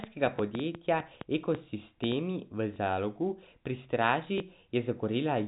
celjskega podjetja Ekosistemi v Zalogu pri Straži je zagorela